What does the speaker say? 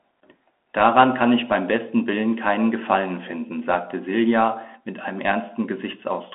Daran kann ich beim besten Willen keinen Gefallen finden, sagte Silja mit einem ernsten Gesichtsausdruck.